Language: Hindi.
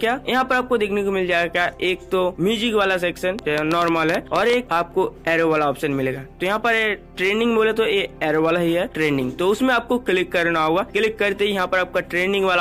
क्या यहाँ पर आपको देखने को मिल जाएगा एक तो म्यूजिक वाला सेक्शन नॉर्मल है और एक आपको एरो वाला ऑप्शन मिलेगा तो यहाँ पर ट्रेनिंग बोले तो ये एरो वाला ही है ट्रेनिंग तो उसमें आपको क्लिक करना होगा क्लिक करते ही यहाँ पर आपका ट्रेनिंग वाला